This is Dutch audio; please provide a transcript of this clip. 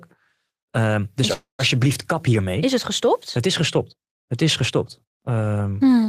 Ehm, dus alsjeblieft, kap hiermee. Is het gestopt? Het is gestopt. Het is gestopt. Ehm, hmm.